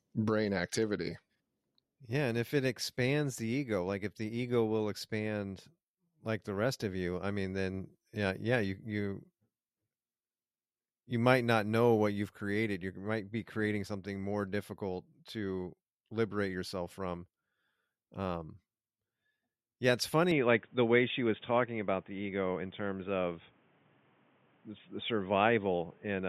brain activity. Yeah, and if it expands the ego, like if the ego will expand like the rest of you, I mean, then yeah, yeah, you you you might not know what you've created. You might be creating something more difficult to liberate yourself from. Um, yeah, it's funny, like the way she was talking about the ego in terms of survival, and